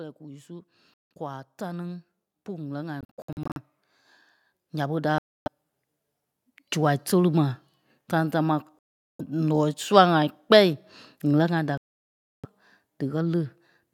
kpɛlɛɛ kuu su kwa tániŋ pu ɣîla ŋai kɔŋ mai. Nya ɓé da zua tóli mai. Time tamaa ǹɔɔi sua ŋai kpɛ́ ɣîla ŋai da díkɛ li.